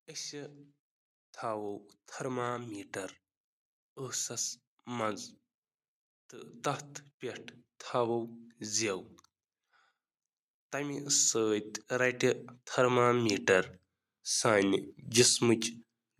Digital thermometer کْریو آن ۔ Thermometer tip تھٲوِو پننہِ زیوِ تل۔ پنُن ٲس کٔرِو تھرمامیٹرَس أنٛدۍ پٔکھۍ